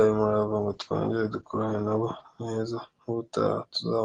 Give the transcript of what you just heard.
umurava ngo twongere dukorane na bo neza n’ubutaha tuzabone